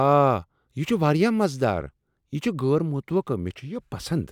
واہ! یِہ چھ واریاہ مزٕدار، یِہ چھ غٲر متوقع۔ مےٚ چھ یِہ پسند۔